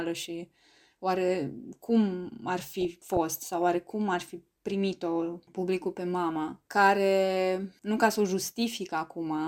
și oare cum ar fi fost sau oare cum ar fi primit-o publicul pe mama, care, nu ca să o justific acum,